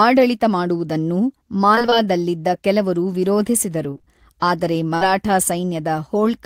ಆಡಳಿತ ಮಾಡುವುದನ್ನು ಮಾಲ್ವಾದಲ್ಲಿದ್ದ ಕೆಲವರು ವಿರೋಧಿಸಿದರು, ಆದರೆ ಮರಾಠಾ ಸೈನ್ಯದ ಹೋಳ್ಕರ್